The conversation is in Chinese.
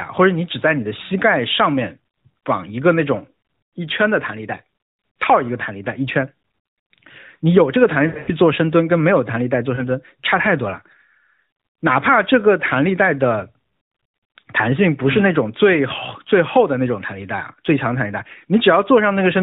或者你只在你的膝盖上面绑一个那种一圈的弹力带，套一个弹力带一圈。你有这个弹力带去做深蹲，跟没有弹力带做蹲差太多了。哪怕这个弹力带的弹性不是那种最最厚的那种弹力带啊，最强弹力带，你只要坐上那个深